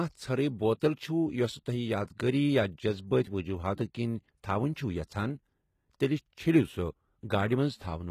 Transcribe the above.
ژٔھرٕے بوتل چھو یۄسہٕ توہِہ یادگاری یا جذبٲتہِ ؤجوٗہاتو کِنۍ تھاوٕنہِ چُھو یَژھان، تیٚلہِ چھیٚلِو سۄ گاڑِ منٛز تھاونہٕ